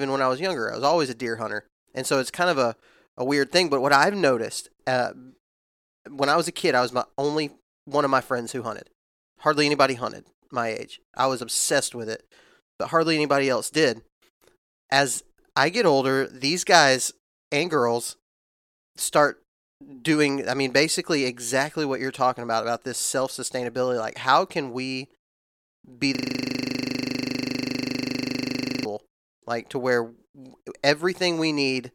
when I was younger, I was always a deer hunter. And so it's kind of a, a weird thing. But what I've noticed, uh, when I was a kid, I was my only one of my friends who hunted. Hardly anybody hunted my age. I was obsessed with it, but hardly anybody else did. As I get older, these guys and girls start doing i mean basically exactly what you're talking about about this self sustainability like how can we be possible like to where everything we need